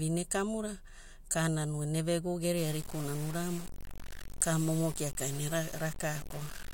vavine kamura. Ka nanu eneve gu'u geria riku nanuramo, ka momo kiaka ene raka akoa,